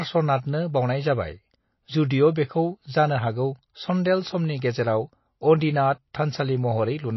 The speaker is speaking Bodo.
पार्श्वनाथनो बावनाय जाबाय, जुदिअ' बेखौ जानो हागौ चंदेल समनि गेजेराव आदिनाथ थानसालि महरै